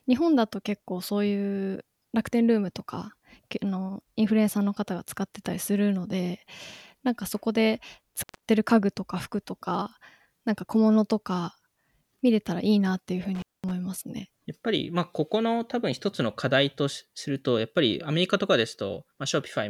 日本だと結構そういう楽天ルームとか、のインフルエンサーの方が使ってたりするので、なんかそこでてる家具とか服とか、なんか小物とか見れたらいいなっていうふういますね。やっぱり、まあ、ここの多分一つの課題とすると、やっぱりアメリカとかですと、まあ、ショーピファイ